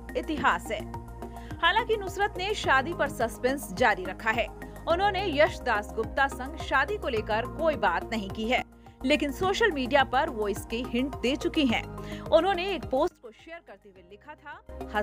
इतिहास है हालांकि नुसरत ने शादी पर सस्पेंस जारी रखा है उन्होंने यश दास गुप्ता संग शादी को लेकर कोई बात नहीं की है लेकिन सोशल मीडिया पर वो इसके हिंट दे चुकी हैं। उन्होंने एक पोस्ट को शेयर करते हुए लिखा था